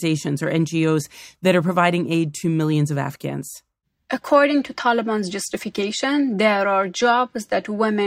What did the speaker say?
organizations or NGOs that are providing aid to millions of Afghans. According to Taliban's justification, there are jobs that women